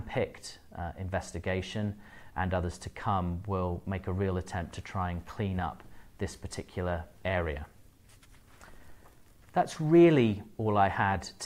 hand-picked uh, investigation and others to come will make a real attempt to try and clean up this particular area. That's really all I had to